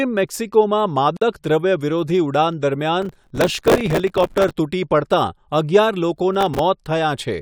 મેક્સિકોમાં માદક દ્રવ્ય વિરોધી ઉડાન દરમિયાન લશ્કરી હેલિકોપ્ટર તૂટી પડતાં અગિયાર લોકોના મોત થયા છે.